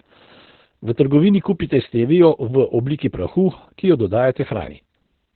V trgovini kupite stevio v obliki prahu, ki jo dodajate hrani.